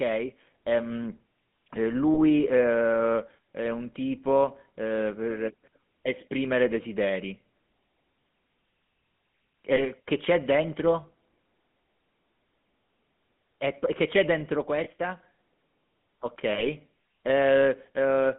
ok? Ehm, eh, lui eh, è un tipo eh, per esprimere desideri. Eh, che c'è dentro? E p- che c'è dentro questa? Ok. Eh, eh,